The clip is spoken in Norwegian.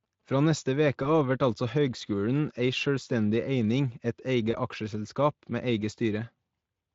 Frå neste veke av vert altså høgskulen ei sjølvstendig eining , eit eige aksjeselskap med eige styre.